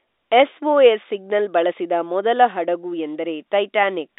SOS signal ಬಳಸಿದ ಮೊದಲ ಹಡಗು ಎಂದರೆ ಟೈಟಾನಿಕ್